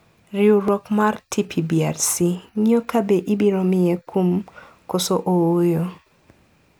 Riwruok mar TPBRC ng`iyo ka be ibiro miye kum koso ooyo.